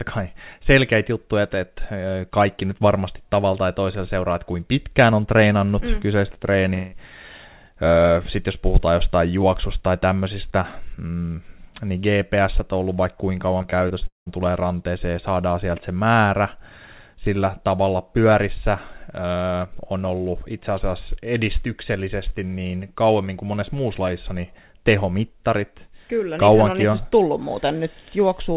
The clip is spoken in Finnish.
kai selkeitä juttuja, että, että kaikki nyt varmasti tavalla tai toisella seuraa, että kuin pitkään on treenannut mm. kyseistä treeniä. Sitten jos puhutaan jostain juoksusta tai tämmöisistä, mm, niin GPS on ollut vaikka kuinka kauan käytössä, että ihan tulee ranteeseen ja saadaan sieltä se määrä sillä tavalla pyörissä, on ollut itse asiassa edistyksellisesti niin kauemmin kuin monessa muussa lajissa, niin tehomittarit. Kyllä, niitä on itse asiassa tullut muuten nyt juoksuun